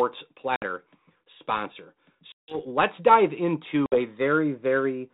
Platter sponsor. So let's dive into a very, very